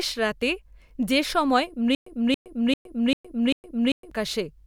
রাতে যে সময়ে আকাশে